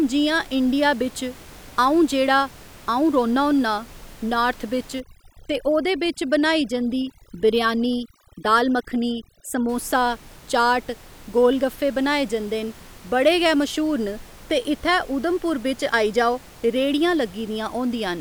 जि'यां इंडिया बिच्च अ'ऊं जेह्‌ड़ा अ'ऊं रौह्‌न्नां होन्नां नार्थ बिच ते ओह्दे बिच बनाई जंदी बिरयानी, दाल मक्खनी, समोसा, चाट, गोल गफ्फे बनाए जंदे न बड़े गै मश्हूर न ते इत्थै उधमपुर बिच्च आई जाओ रेह्‌ड़ियां लगी दियां होदियां